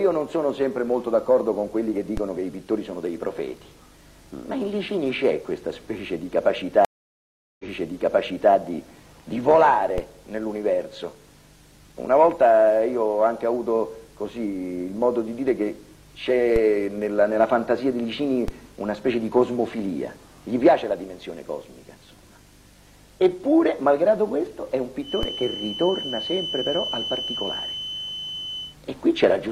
io non sono sempre molto d'accordo con quelli che dicono che i pittori sono dei profeti, ma in Licini c'è questa specie di capacità di, di volare nell'universo. Una volta io ho anche avuto così il modo di dire che c'è nella, nella, fantasia di Licini una specie di cosmofilia, gli piace la dimensione cosmica. Insomma. Eppure, malgrado questo, è un pittore che ritorna sempre però al particolare qui c'è la